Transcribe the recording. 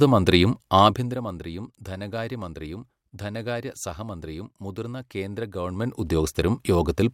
മന്ത്രിയും ആഭ്യന്തര മന്ത്രിയും ധനകാര്യ മന്ത്രിയും ധനകാര്യ സഹമന്ത്രിയും മുതിർന്ന കേന്ദ്ര ഗവണ്മെന്റ് ഉദ്യോഗസ്ഥരും യോഗത്തിൽ